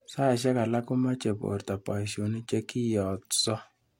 Saishek alak komeche borto boisiyonik chekiyotsot.